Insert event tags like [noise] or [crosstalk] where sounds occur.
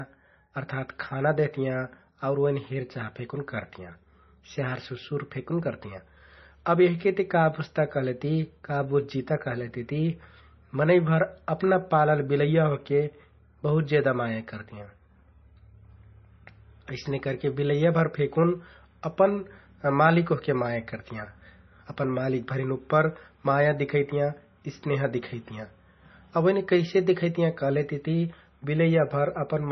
अर्थात खाना देहतियाँ आउ ओइन हेरचाह फेकुन करतियाँ, स्याहार, सुसुर फेकुन करतियाँ । अब एहके ति का बुझ्ता-का बुझजिता कहलेतिति मनैंभर अपना पालल बिलैया ओहके बहुत जेदा माया करतियाँ । [noise] अइसने करके बिलैयाभर फेकुन अपन मालिक ओहके माया करतियाँ । अपन मालिकभरिन उप्पर माया दिखैतियाँ, स्‍नेह दिखैतियाँ । अब ओइने कैसे दिखैतियाँ कहलेतिति बिलैयाभर अपना